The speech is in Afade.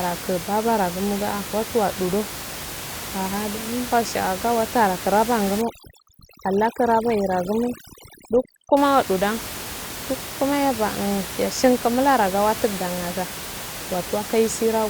haraku babaragumo gaah watu waɗu doh haha donun bashaga wattaharaku 'angumo hallaku rabaya gumo hallaku rabayerguno dukgunmo oḏudan dukguma yabo uwn yeshingu mwlaraga wattudagga watu watukarsi